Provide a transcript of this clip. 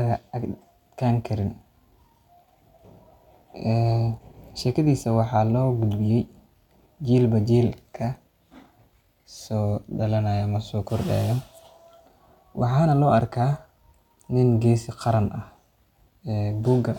laga adkaan Karin, shekadiisa waxaa loo gudbiye jiilba jiilka soo kordaayo, waxaana loo arka nin geesi qaran ah, buuga